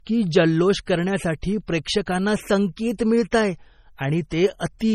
की जल्लोष करण्यासाठी प्रेक्षकांना संकेत मिळताय आणि ते अतिशय